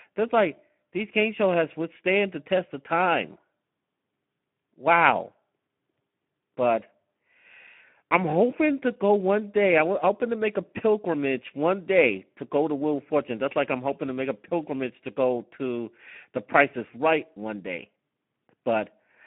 That's like these game show has withstand the test of time. Wow. But I'm hoping to go one day. I was hoping to make a pilgrimage one day to go to Wheel of Fortune. That's like I'm hoping to make a pilgrimage to go to The Price is Right one day. But